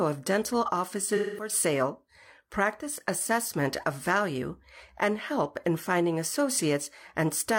of dental offices sale, practice assessment of value, and help in finding associates and staff